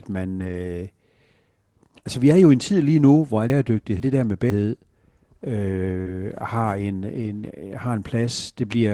man... Øh, altså, vi er jo i en tid lige nu, hvor alt det der med bæredygtighed øh, har, en, en, har en plads. Det bliver